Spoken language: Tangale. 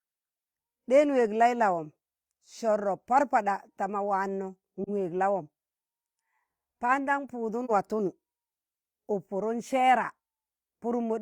ɗen weeg lai lawom so̱rro parpaɗa ta ma waano n'weeg lawom pandan pudun watụn uk pụdụn sẹẹra, padụm mo